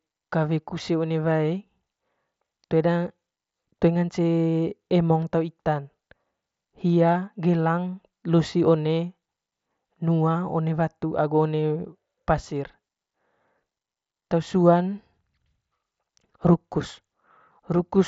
kawe kuse one wae toe emong te itan hia gelang losi one nu one watu agu one pasir, tesuan rukus rukus